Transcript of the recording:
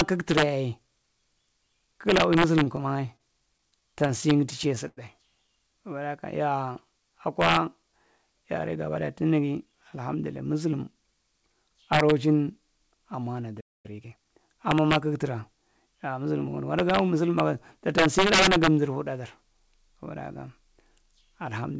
kugtra yaye kuglaa wi musulum kuma’ngae tansi’ngu tu che stdeae saboda haka yaa akwa yari gaba daya tinigi alahamdullai musulum arochin amaana daryeke amama kug traa ya musulum mugnu kana gu musulu, kwa darta sinyae tnakana gimzir hudadar saboda haka